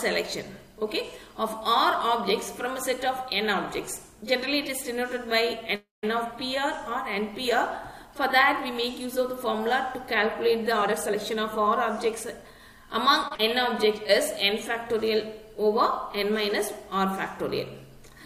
selection okay of R objects from a set of N objects. Generally it is denoted by N of PR or NPR. For that we make use of the formula to calculate the ordered selection of R objects among N objects is N factorial over N minus R factorial.